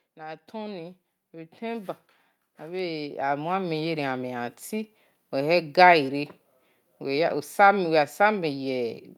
uwe-gha mue amen yeren, ogha